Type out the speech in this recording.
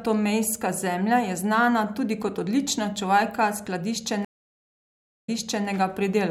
Diatomejska zemlja je znana tudi kot odlična čuvajka skladiščenega pridelka.